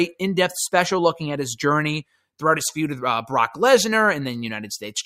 in depth special looking at his journey throughout his feud with uh, Brock Lesnar and then United States